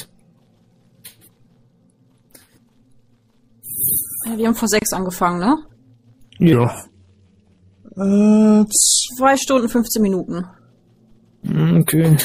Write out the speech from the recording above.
Wir haben vor sechs angefangen, ne? Ja. Äh, zwei Stunden, 15 Minuten. Okay. Hm,